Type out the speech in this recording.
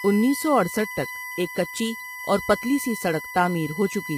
انیس سو اٹھسٹھ تک ایک کچی اور پتلی سی سڑک تعمیر ہو چکی